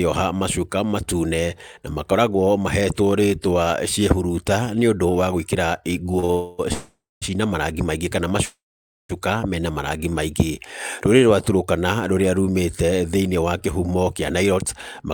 makĩyoha macuka matune, na makoragwo mahetwo rĩĩtwa ciĩhuruta nĩ ũndũ wa gwĩkĩra nguo cina marangi maingĩ kana macuka mena marangi maingĩ. Rũrĩrĩ rwa Turkana, rũrĩa rumĩte thĩiniĩ wa kĩhumo kĩa Nilotes,